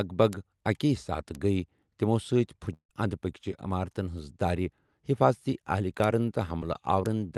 لَگ بَگ اَکی ساتہٕ گٔیہ تِمو٘ سۭتۍ پھُچہِ اندۍ پكۍ چین عمارتَن ہٕنٛزٕ دارِ، حفاظتی اہلکارَن تہٕ حملہ آورَن